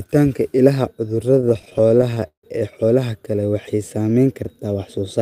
Joogitaanka ilaha cudurrada xoolaha ee xoolaha kale waxay saameyn kartaa wax soo